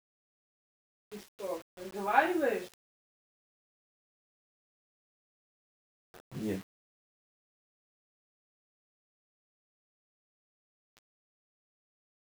Ты что, разговариваешь? Нет.